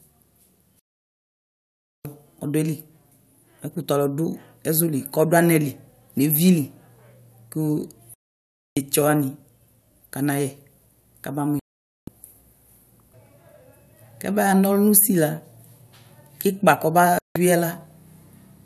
dʋeli ɛkʋalʋ dʋ ɛzʋli kɔdʋ anɛli nevili kʋ evidzetsɔ wani Kanayɛ kabamʋ Kɛbaxa na ɔlʋ nʋ ʋsila kikpa kɔba dʋɛla